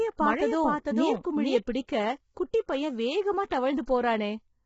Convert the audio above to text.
மழையை பார்த்ததும், நீர்க்குமிழியை பிடிக்க, குட்டிப்பையன் வேகமா தவழ்ந்து போறானே...